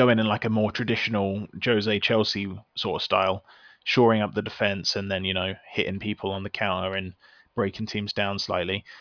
going in like a more traditional Jose Chelsea sort of style, shoring up the defense and then you know hitting people on the counter and breaking teams down slightly.